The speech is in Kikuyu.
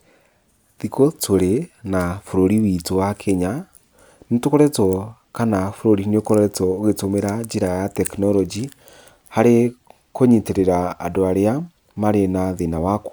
Thikũ tũrĩ na bũrũri witũ wa Kenya, nĩ tũkoretwo kana bũrũri nĩ ũkoretwo ũgĩtũmĩra njĩra ya technology harĩ kũnyitĩrĩra andũ arĩa marĩ na thĩna wa